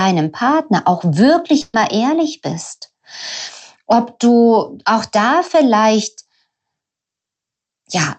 deinem Partner auch wirklich immer ehrlich bist. Ob du auch da vielleicht, ja,